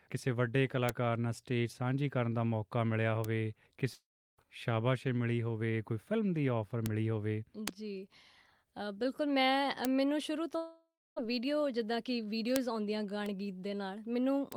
ਕਿਸੇ ਵੱਡੇ ਕਲਾਕਾਰ ਨਾਲ ਸਟੇਜ ਸਾਂਝੀ ਕਰਨ ਦਾ ਮੌਕਾ ਮਿਲਿਆ ਹੋਵੇ ਕਿਸੇ ਸ਼ਾਬਾਸ਼ ਮਿਲੀ ਹੋਵੇ ਕੋਈ ਫਿਲਮ ਦੀ ਆਫਰ ਮਿਲੀ ਹੋਵੇ ਜੀ ਬਿਲਕੁਲ ਮੈਂ ਮੈਨੂੰ ਸ਼ੁਰੂ ਤੋਂ ਵੀਡੀਓ ਜਿੱਦਾਂ ਕਿ ਵੀਡੀਓਜ਼ ਆਉਂਦੀਆਂ ਗਾਣ ਗੀਤ ਦੇ ਨਾਲ ਮੈਨੂੰ